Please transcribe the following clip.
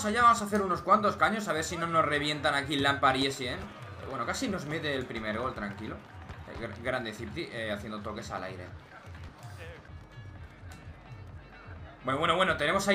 allá, vamos a hacer unos cuantos caños. A ver si no nos revientan aquí Lampard y ¿eh? Bueno, casi nos mete el primer gol, tranquilo. Eh, grande City eh, haciendo toques al aire Bueno, bueno, bueno Tenemos